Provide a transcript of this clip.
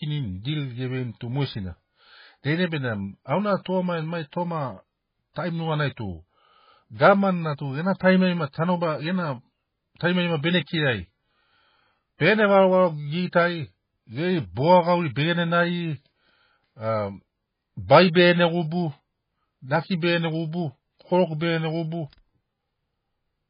bukinini dil ge veini tu mogesina dainai benamo auna a tugamagiani mai toma a taim nuganai tu gavamani na tu gena tarimarima tanobara gena tarimarima bene kirari begene varo gigitari geri boga gauri begene nariri a bai begene gubu, daki begene gubu, kokoroku begene gubu